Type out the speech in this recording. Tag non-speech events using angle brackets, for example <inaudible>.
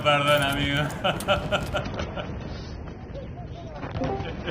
perdona, amigo. <laughs>